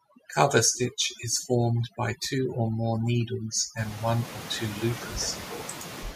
Coverstitch is formed by two or more needles and one or two loopers.